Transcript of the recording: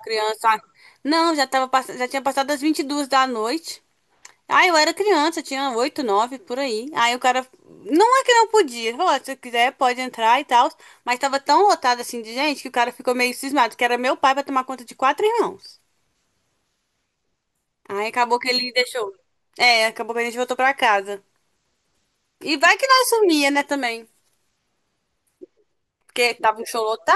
criança. Não, já tava, pass- já tinha passado das 22 da noite. Ah, eu era criança, eu tinha oito, nove, por aí. Aí o cara, não é que não podia, falou, "Ó, se você quiser pode entrar e tal, mas tava tão lotado assim de gente que o cara ficou meio cismado, que era meu pai pra tomar conta de quatro irmãos. Aí acabou que ele deixou. É, acabou que a gente voltou pra casa. E vai que nós sumia, né, também, porque tava um show lotado.